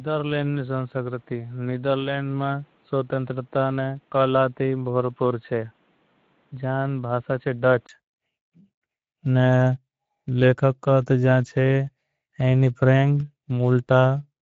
नीदरलैंड ने संस्कृति नीदरलैंड में स्वतंत्र ने कलाती भूरपूर छे। भासा छे डच ने लेखक कहते जहाँ छे एनी प्रेंग, मुल्टा,